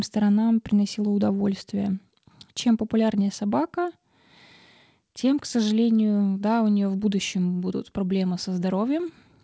сторонам приносило удовольствие. Чем популярнее собака — тем, к сожалению, да, у нее в будущем будут проблемы со здоровьем,